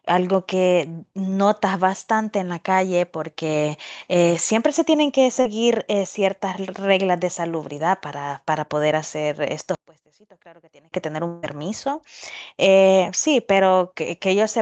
algo que notas bastante en la calle porque eh, siempre se tienen que seguir eh, ciertas reglas de salubridad para, para poder hacer estos puestecitos. Claro que tienes que tener un permiso. Eh, sí, pero que, que yo sepa